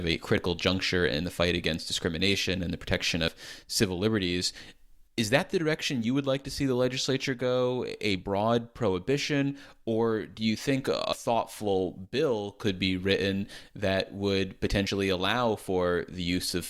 of a critical juncture in the fight against discrimination and the protection of civil liberties is that the direction you would like to see the legislature go a broad prohibition or do you think a thoughtful bill could be written that would potentially allow for the use of